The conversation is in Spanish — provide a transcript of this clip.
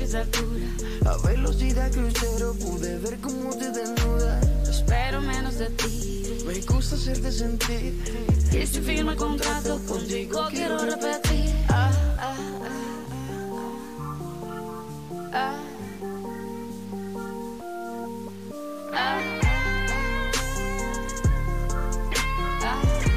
pies de altura. A velocidad crucero pude ver cómo te desnudas. Espero menos de ti. Me gusta hacerte sentir. Y si firma contrato, contigo quiero repetir.